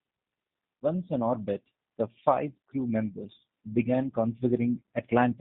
Once on orbit, the five crew members began configuring "Atlantis"